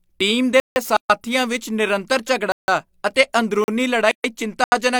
team ਦੇ ਸਾਥੀਆਂ ਵਿੱਚ ਨਿਰੰਤਰ ਝਗੜਾ ਅਤੇ ਅੰਦਰੂਨੀ ਲੜਾਈ ਚਿੰਤਾਜਨਕ